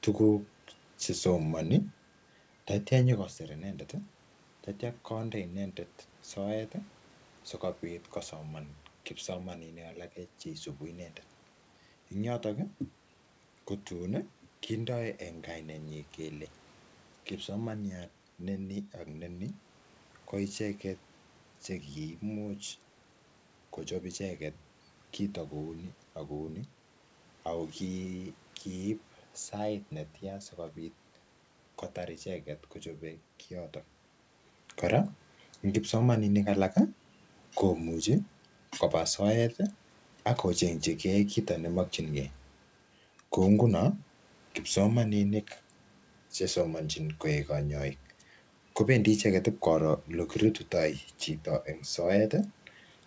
tuguk chesomoni taitia nyokosir inendeti taitia konde inendet soeti sikopit kosoman kipsomaninik alak cheisubu inendet en yotoki kotuni kindo en kaneinyin kele kipsomsniat neni ak ineni koicheket che kiimuch kochob icheket kito koui ak kouni ako kiib saait netian icheket sikopit kotar icheketkochobe kiyoto kora en kipsomaninik alaki komuch koba soeti akochengyikee kito nemochinkee koungunon kipsomaninik chesomonchi koik kanyoik kobendi icheket ib koro ole kirutito chito en soeti